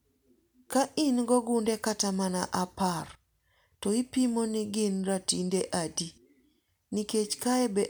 ka in gi ogunde kata mana apar, to ipimo ni gin ratinde adi nikech kae be